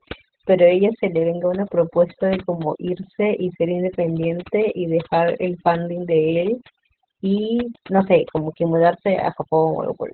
pero a ella se le venga una propuesta de como irse y ser independiente y dejar el funding de él. Y no sé, como que mudarse a Japón o algo por el